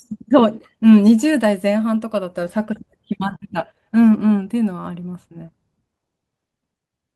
し、そう、うん、20代前半とかだったらサクッと決まってた。うんうん、っていうのはありますね。